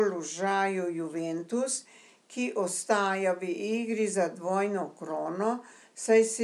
položaju Juventus, ki ostaja v igri za dvojno krono, saj se